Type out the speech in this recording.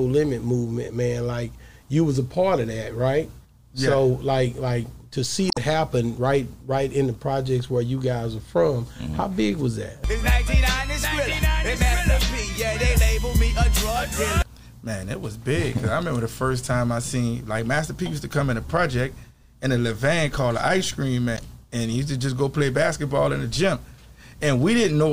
Limit movement, man, like you was a part of that, right? Yeah. So like like to see happen right right in the projects where you guys are from, mm-hmm. how big was that? Man, it was big. Cause I remember the first time I seen like Master P used to come in a project, and the Levan called the Ice Cream Man, and he used to just go play basketball in the gym, and we didn't know